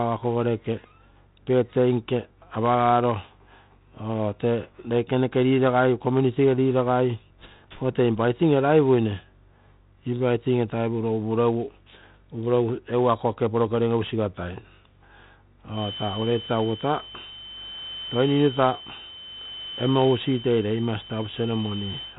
ako nke birthday apagaro, egu ako program egu sigatai loi ninu taa moc toi rei master of ceremony.